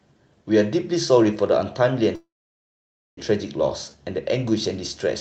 we are deeply sorry for the untimely and tragic loss and the anguish and distress